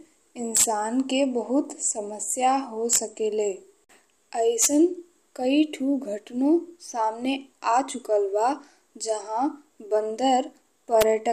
इंसान के बहुत समस्या हो सकेले। अइसन कई ठो घटना सामने आ चुकल बा जहाँ बंदर पर्यटकन